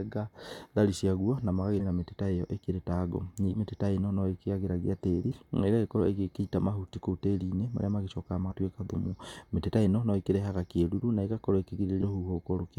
thari ciaguo, na magagĩtũmĩra mĩtĩ ta ĩyo ĩkĩrĩ ta ngũ. ningĩ mĩtĩ ta ĩno noĩkĩagĩragia tĩri, na ĩgagĩkorwo ĩgĩgĩita mahuti kũu tĩri-inĩ, marĩa magĩcokaga magagĩtuĩka thumu. Mĩtĩ ta ĩno, no ĩkĩrehaga kĩruru na ĩgakorwo ĩkĩgirĩrĩria rũhuho gũkorwo